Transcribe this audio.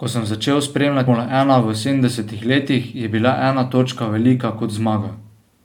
Ko sem začel spremljati formulo ena v sedemdesetih letih, je bila ena točka velika kot zmaga.